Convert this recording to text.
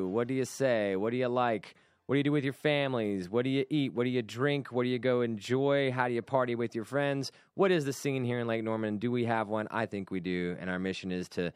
What do you say? What do you like? What do you do with your families? What do you eat? What do you drink? What do you go enjoy? How do you party with your friends? What is the scene here in Lake Norman? Do we have one? I think we do, and our mission is to